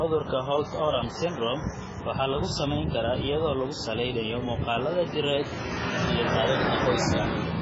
cudurka Holt Oram syndrome waxaa lagu samayn karaa iyadoo lagu salaynayo muuqaalada jireed iyo taariikhda qoyska.